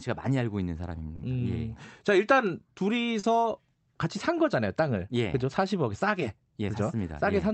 씨가 많이 알고 있는 사람입니다. 음. 예. 자 일단 둘이서 같이 산 거잖아요, 땅을. 예. 그죠? 40억에 싸게. 예, 그죠? 샀습니다. 싸게 예.